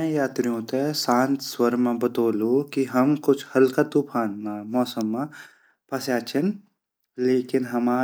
यात्रियो ते शांत स्वर मा बातोलु कि हम कुछ हल्का तूफ़ाना मौसम मा फस्या छिन लेकिन हमा